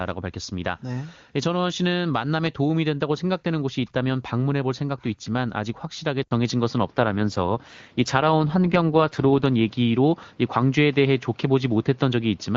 밝혔습니다. 네. 예, 전원 씨는 만남에 도움이 된다고 생각되는 곳이 있다면 방문해 볼 생각도 있지만 아직 확실하게 정해진 것은 없다라면서 이 자라온 환경과 들어오던 얘기로 이 광주에 대해 좋게 보지 못했던 적이 있지만